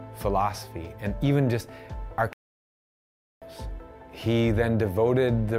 philosophy and even just our ourselves. He then devoted the